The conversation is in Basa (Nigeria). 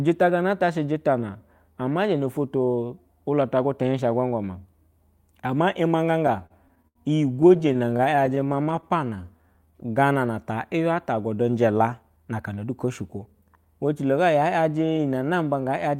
uyita genata shɛ jita na, ama zha nota tuwulata gunutu hiesha agwagwama, ama mangaga iyi goje nga yajima magana ganata yiina ata a gudu jɛ la na akana du hoshi, ko uwan ecilo nga ya yajɛ yaye iyine namba ngaje